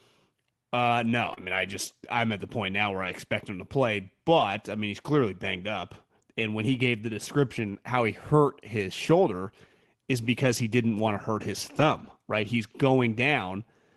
Uh, no. I mean, I just I'm at the point now where I expect him to play, but I mean, he's clearly banged up. And when he gave the description how he hurt his shoulder, is because he didn't want to hurt his thumb, right? He's going down